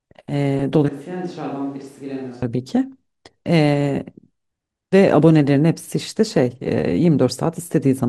E, dolayısıyla yani dışarıdan birisi giremiyor tabii ki. E, ve abonelerin hepsi işte şey e, 24 saat istediği